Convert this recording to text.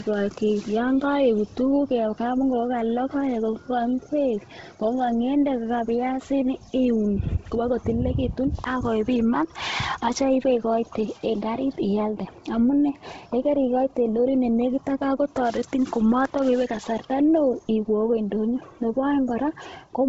yon karibut tuguk en kapungui, ngo ka: loek, ngwek, ng'edek, biasinik, iun kobagotililegitun ak ibiman ak kityo ibe igoite en karit ibe alde. Amune, ye koigoite en lorit ne negit ak gaa kotoretin komatokoibe kasarta neo agoi ndonyo. Nebo oeng kora